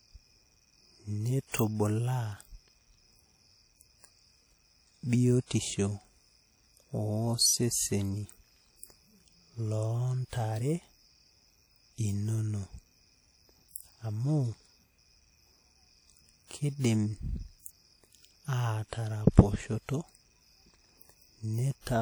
nitubulaa biotisho oseseni loo ntare inonok. amu kidim ataraposhoto,